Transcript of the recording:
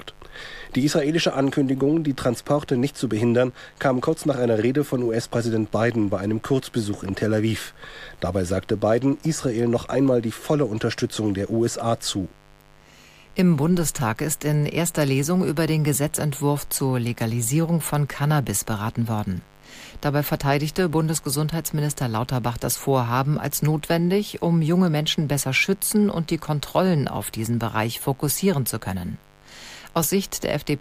Die israelische Ankündigung, die Transporte nicht zu behindern, kam kurz nach einer Rede von US-Präsident Biden bei einem Kurzbesuch in Tel Aviv. Dabei sagte Biden Israel noch einmal die volle Unterstützung der USA zu. Im Bundestag ist in erster Lesung über den Gesetzentwurf zur Legalisierung von Cannabis beraten worden. Dabei verteidigte Bundesgesundheitsminister Lauterbach das Vorhaben als notwendig, um junge Menschen besser schützen und die Kontrollen auf diesen Bereich fokussieren zu können. Aus Sicht der FDP